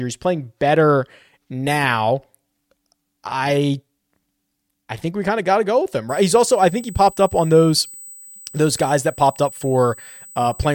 year. He's playing better now. I I think we kind of got to go with him, right? He's also, I think he popped up on those those guys that popped up for uh, playing